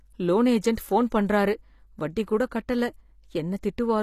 Loan agent phone பன்றாரு, வட்டி கூட கட்டல, என்ன திட்டுவாரோ?